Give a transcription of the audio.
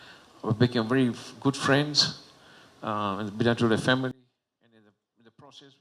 we became very good friends uh, in the Bitature family. And in the, in the process,